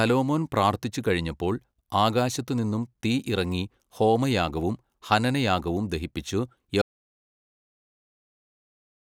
ശലോമോൻ പ്രാർത്ഥിച്ചു കഴിഞ്ഞപ്പോൾ ആകാശത്തുനിന്നു തീ ഇറങ്ങി ഹോമയാഗവും ഹനനയാഗവും ദഹിപ്പിച്ചു